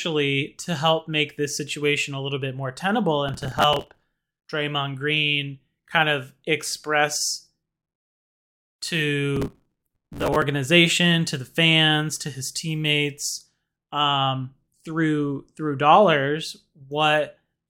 to help make this situation a little bit more tenable and to help Draymond Green kind of express to the organization, to the fans, to his teammates um, through through dollars what